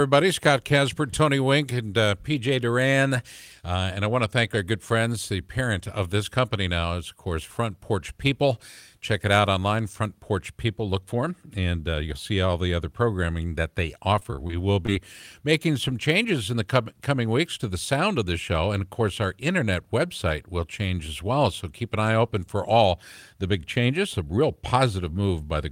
everybody. Scott Casper, Tony Wink, and uh, PJ Duran. Uh, and I want to thank our good friends. The parent of this company now is, of course, Front Porch People. Check it out online, Front Porch People. Look for them, and uh, you'll see all the other programming that they offer. We will be making some changes in the com coming weeks to the sound of the show, and of course, our internet website will change as well. So keep an eye open for all the big changes. A real positive move by the